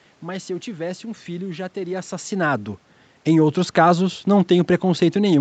mas se eu tivesse um filho já teria assassinado. Em outros casos, não tenho preconceito nenhum.